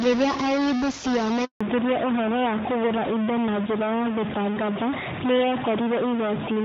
rĩrĩa IEBC yamenyithirie ũhoro wa kũgũra indo na njĩra ya gũtangatha, nĩ yekorire igooti-inĩ.